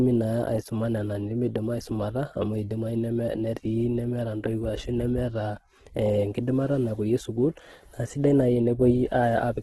naa aisuma nena nemeidim aisumata amuu edimayu netii nemeeta intowu ashu idimayu nemeeta enkidimata napoye sukuul naa isidai nai enepoi aapik